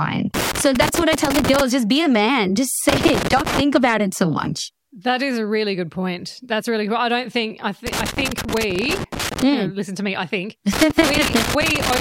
mind. So that's what I tell the girls, just be a man, just say it. Don't think about it so much. That is a really good point. That's really good. I don't think I think I think we mm. you know, mm. listen to me, I think we we